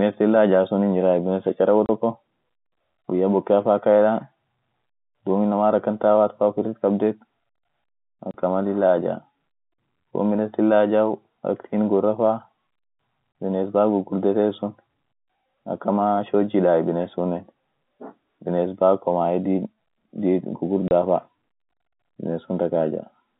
biness lila ajaa sun hinjiray, bines chachareko toko, guya bokeafa akan yeda, duum inamaar akan taa woat fa ufir kabdeet, akama lila ajaa, wominit lila ajay aktinigurra faa biness baa gugurdetee sun, akamaa shoji daay binesunen, biness baa komaey baa dii-diid gugurdaa fa, biness sunt akan ajaay.